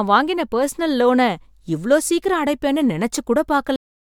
வாங்கின பர்சனல் லோன இவ்ளோ சீக்கிரம் அடைப்பேன்னு நினைச்சு கூட பார்க்கல.